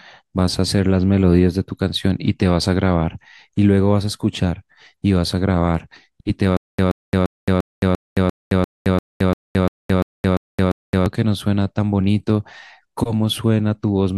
vas a hacer las melodías de tu canción y te vas a grabar y luego vas a escuchar y vas a grabar y te vas lo que no suena tan bonito, cómo suena tu voz